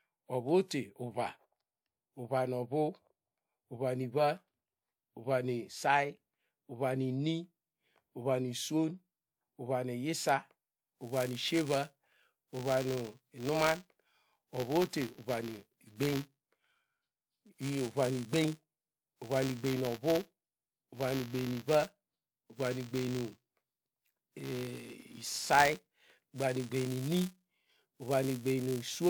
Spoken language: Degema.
ovu ote uva uva nu ovu waniniva uva nu isay uvan ini uvaniva wua nu isay uvan ini wan iswon iswon ivanu iyisa uvanu ishievre uva nu inuman ovu ote uvanu igbein iyoo uva nu igbem uvanu egban na ova uvanuigbem na iva nu egbenu isay uva mu egben nu ini uva nu egben nu iswon.